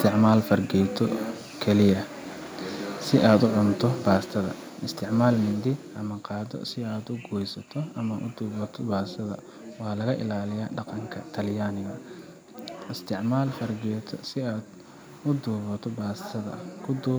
isticmaal fargeeto kaliya si aad u cunto bastada; isticmaalka mindi ama qaaddo si aad u goyso ama u duubto bastada waa laga ilaaliyaa dhaqanka Talyaaniga. Isticmaal fargeeto si aad u duubto bastada. Ku duub